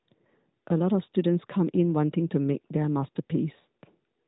a lot of students come in wanting to make their masterpiece